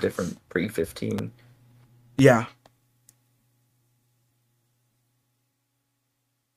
different pre fifteen. Yeah.